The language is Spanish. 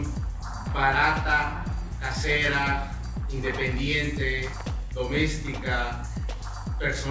barata, casera, independiente, doméstica,